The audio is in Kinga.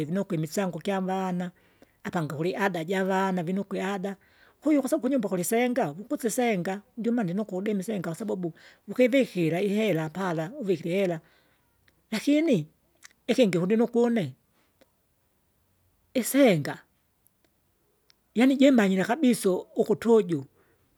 vinokwa imisango kyavana, apangi kuliada javana vinukwe iada, kwahiyo kwasabu kunyumba kulisenga? mukuse senga, ndiomaana ndinukwa udini isenga kwasababu, vukivikira ihera pala uvikire ihera. Lakini ikingi kundinukwa une, isenga, yaani jimanyire kabiasa, ukutu uju,